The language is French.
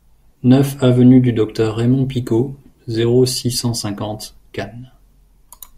neuf avenue du Docteur Raymond Picaud, zéro six, cent cinquante, Cannes